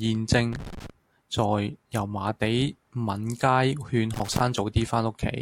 現正在油麻地閩街勸學生早啲返屋企